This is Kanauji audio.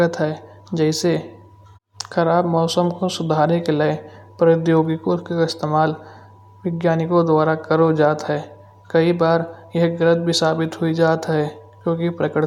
का था। जैसे खराब मौसम को सुधारने के लिये प्रौद्योगिकी को इस्तेमाल वैज्ञानिकों द्वारा करो जात है। कई बार एक गलत भी साबित हुई जात है। क्यूँकि